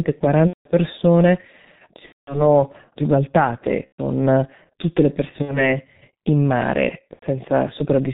40 persone, si sono ribaltate con tutte le persone in mare senza